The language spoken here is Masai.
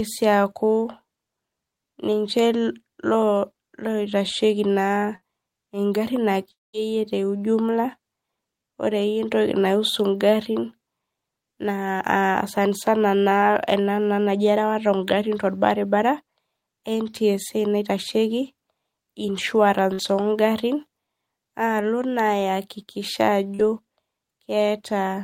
si aku ninche oitashieki nkera ore entoki naihusu ngarin na ntsa naitashieki insurance ongarinalo na ayakikisha ajo keeta